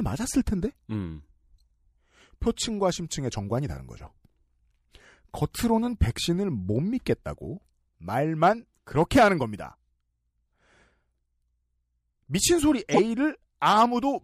맞았을 텐데? 음. 표층과 심층의 정관이 다른 거죠. 겉으로는 백신을 못 믿겠다고 말만 그렇게 하는 겁니다. 미친 소리 A를 아무도